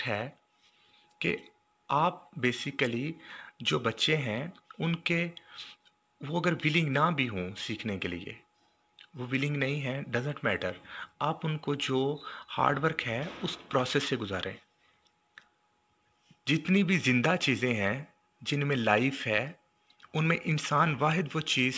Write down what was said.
है कि आप बेसिकली जो बच्चे हैं उनके वो अगर विलिंग ना भी हों सीखने के लिए वो विलिंग नहीं है डजेंट मैटर आप उनको जो हार्डवर्क है उस प्रोसेस से गुजारें जितनी भी ज़िंदा चीज़ें हैं जिनमें लाइफ है उनमें इंसान वाहिद वो चीज़